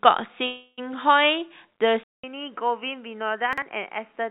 Gog Sing Hooi Dhershini Govin Winodan and Esther Tan